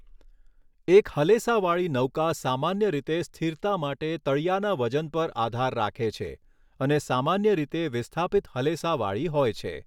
એક હલેસાવાળી નૌકા સામાન્ય રીતે સ્થિરતા માટે તળીયાના વજન પર આધાર રાખે છે અને સામાન્ય રીતે વિસ્થાપિત હલેસાવાળી હોય છે.